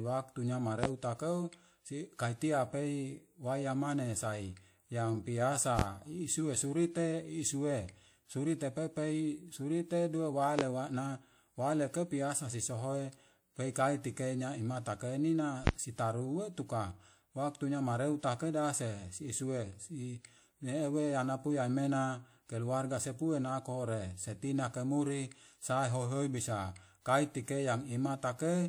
ewaktunya mareu takeu si aki ti pie wayamane sai yang piasa isue sue surite isue, surite pepei serute duwe wale wa'na, waleke piasa si sohoe pei kaiteke nya imatakeina si taruwe tuka waktunya mareu takeda se siusue si ehewe yanapui aimena keluarga sepue na kohore setinake muri sahohoi bisa kaitike yang imatake.